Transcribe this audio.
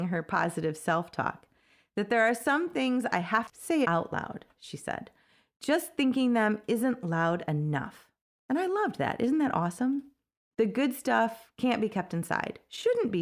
her positive self talk, that there are some things I have to say out loud, she said. Just thinking them isn't loud enough. And I loved that. Isn't that awesome? The good stuff can't be kept inside, shouldn't be